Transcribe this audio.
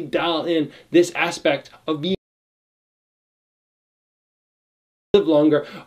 dial in this aspect of being live longer,